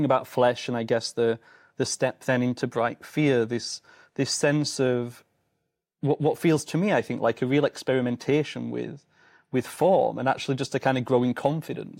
about flesh, and I guess the the step then into bright fear, this this sense of what, what feels to me, I think, like a real experimentation with with form and actually just a kind of growing confidence